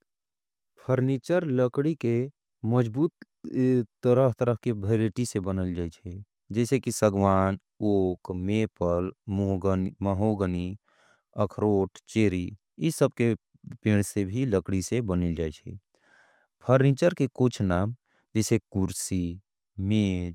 फर्णीचर लकड़ी के मजबूत तरह तरह के बहरेटी से बनिल जाएँचे। जैसे कि सग्वान, ओक, मेपल, महोगनी, अखरोट, चेरी इस सब के पेंड से भी लकड़ी से बनिल जाएँचे। फर्णीचर के कुछ नाम, जैसे कुरसी, मेज,